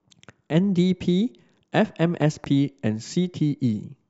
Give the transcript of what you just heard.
N D P F M S P and C T E